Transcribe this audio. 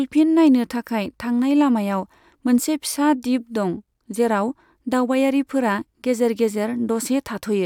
Dolphin नायनो थाखाय थांनाय लामायाव मोनसे फिसा दीप दं, जेराव दावबायारिफोरा गेजेर गेजेर द'से थाद'यो।